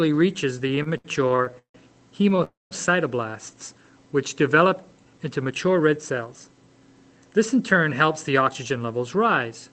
reaches the immature hemocytoblasts which develop into mature red cells. This in turn helps the oxygen levels rise.